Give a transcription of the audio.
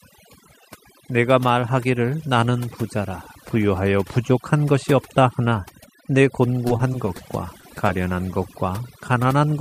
내가 말하기를 나는 부자라 부유하여 부족한 것이 없다 하나 내 곤고한 것과 가련한 것과 가난한